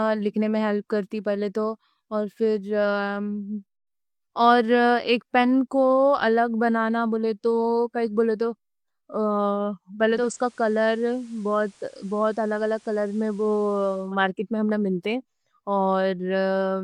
لکھنے میں ہیلپ کرتی، پہلے تو، اور ایک پین کو الگ بنانا بولے تو، کائیں کوں بولے تو پہلے تو اس کا کلر۔ بہت بہت الگ الگ کلر میں وہ مارکٹ میں ہمنا ملتے اور۔